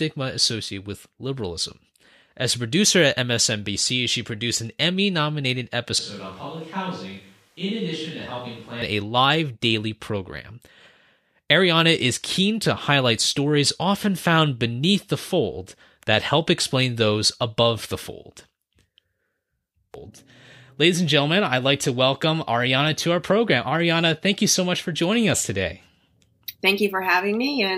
stigma associated with liberalism. As a producer at MSNBC, she produced an Emmy nominated episode on public housing, in addition to helping plan a live daily program. Ariana is keen to highlight stories often found beneath the fold that help explain those above the fold. Ladies and gentlemen, I'd like to welcome Ariana to our program. Ariana, thank you so much for joining us today. Thank you for having me